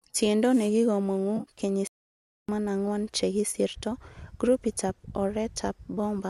Tiendo nekikimongu kenyisiek taman angwan che kisirto, grupitab oretab Boomba,